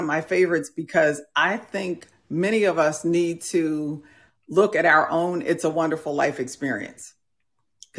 of my favorites because I think many of us need to look at our own It's a Wonderful Life experience